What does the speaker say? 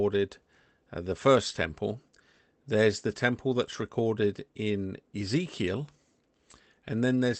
recorded, uh, the first temple. There's the temple that's recorded in Ezekiel, and then there's